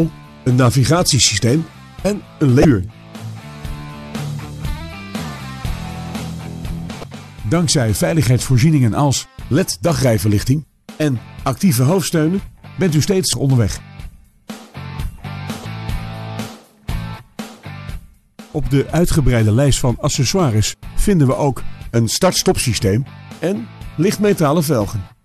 een navigatiesysteem en een stuur. Dankzij veiligheidsvoorzieningen als LED-dagrijverlichting en actieve hoofdsteunen bent u steeds onderweg. Op de uitgebreide lijst van accessoires vinden we ook een start-stop systeem en lichtmetalen velgen.